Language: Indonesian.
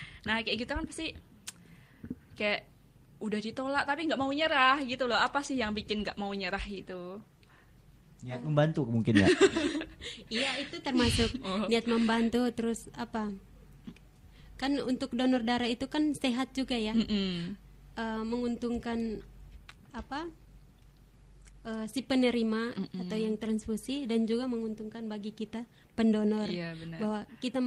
nah kayak gitu kan pasti kayak udah ditolak tapi nggak mau nyerah gitu loh apa sih yang bikin nggak mau nyerah itu niat membantu mungkin ya iya itu termasuk oh. niat membantu terus apa kan untuk donor darah itu kan sehat juga ya mm -mm. Uh, menguntungkan apa uh, si penerima mm -mm. atau yang transfusi dan juga menguntungkan bagi kita pendonor iya, benar. bahwa kita